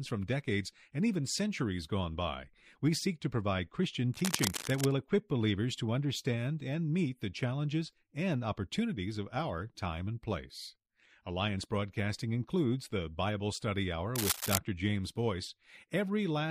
from decades and even centuries gone by, we seek to provide Christian teaching that will equip believers to understand and meet the challenges and opportunities of our time and place. Alliance Broadcasting includes the Bible Study Hour with Dr. James Boice, Every Last